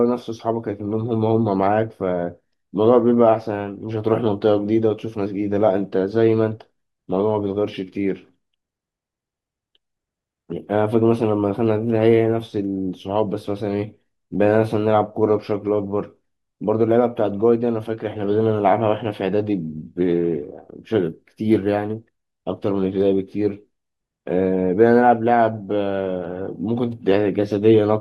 هو نفس اصحابك هيتمهم هم هم معاك فالموضوع بيبقى احسن يعني مش هتروح منطقة جديدة وتشوف ناس جديدة لا انت زي ما انت الموضوع ما بيتغيرش كتير يعني أنا فاكر مثلا لما دخلنا إعدادي هي نفس الصحاب بس مثلا إيه بدأنا مثلا نلعب كورة بشكل أكبر برضه اللعبة بتاعت جوي دي أنا فاكر إحنا بدأنا نلعبها وإحنا في إعدادي ب- بشكل كتير يعني أكتر من ابتدائي بكتير آه، بدأنا نلعب لعب آه، ممكن تبقى جسديا